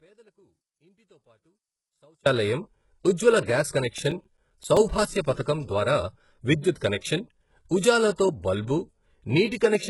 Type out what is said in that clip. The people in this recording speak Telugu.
శౌచాలయం, ఉజ్వల గ్యాస్ కనెక్షన్, సౌభాస్య పథకం ద్వారా విద్యుత్ కనెక్షన్, ఉజాలా తో బల్బు, నీటి కనెక్షన్